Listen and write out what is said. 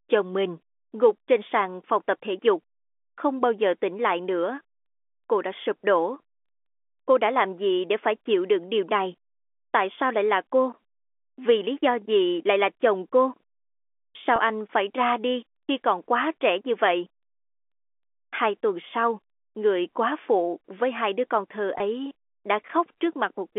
chồng mình, gục trên sàn phòng tập thể dục, không bao giờ tỉnh lại nữa. Cô đã sụp đổ. Cô đã làm gì để phải chịu đựng điều này? Tại sao lại là cô? Vì lý do gì lại là chồng cô? Sao anh phải ra đi khi còn quá trẻ như vậy? Hai tuần sau, người quá phụ với hai đứa con thơ ấy đã khóc trước mặt một